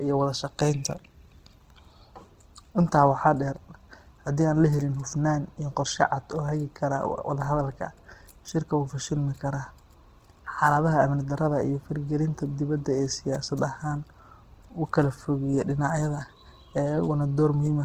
wada shaqeenta, waxaa laheli karo fashil, xalada amni darada, oona door muhiim